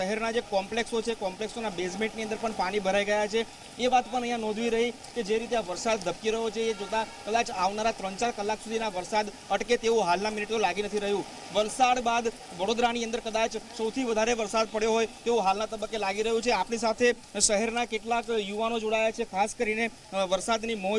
શહેરના જે કોમ્પ્લેક્સો છે કોમ્પ્લેક્સોના બેઝમેન્ટની અંદર પણ પાણી ભરાઈ ગયા છે એ વાત પણ અહીંયા નોંધવી રહી કે જે રીતે આ વરસાદ ધબકી રહ્યો છે એ જોતાં કદાચ આવનારા ત્રણ ચાર કલાક સુધીના વરસાદ અટકે તેવું હાલના મિનિટો લાગી નથી રહ્યું વલસાડ બાદ વડોદરાની અંદર કદાચ સૌથી વધારે વરસાદ પડ્યો હોય તેવું હાલના તબક્કે લાગી રહ્યું છે આપણી સાથે શહેરના કેટલાક યુવાનો જોડાયા છે ખાસ કરીને વરસાદની